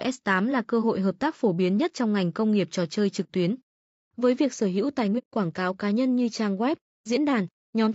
RS8 là cơ hội hợp tác phổ biến nhất trong ngành công nghiệp trò chơi trực tuyến. Với việc sở hữu tài nguyên quảng cáo cá nhân như trang web, diễn đàn, nhóm